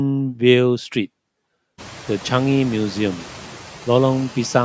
Fernvale Street The Changi Museum Lorong Pisang